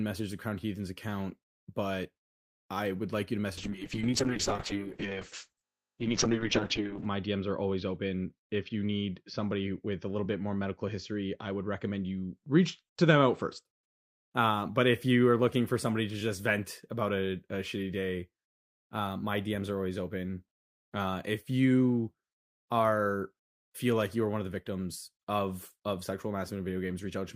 message the Crowned Heathens account, but I would like you to message me if you need somebody to talk to, if you need somebody to reach out to, my DMs are always open. If you need somebody with a little bit more medical history, I would recommend you reach to them out first. Uh, but if you are looking for somebody to just vent about a, a shitty day, uh, my DMs are always open. Uh, if you are feel like you are one of the victims of of sexual harassment in video games, reach out to